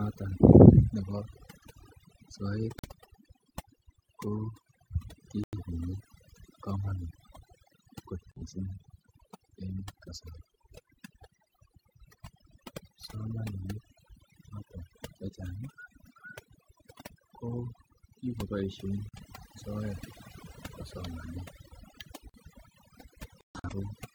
noton nebo soet ko kikobunji komonut kot mising en kasari kipsomaninik choton chechang ko ki koboisien soet kosomonen ago